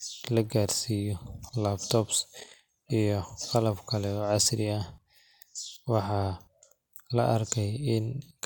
la gaarsiiyo laptops iyo qalab kale oo casri ah. Waxaa la arkay in in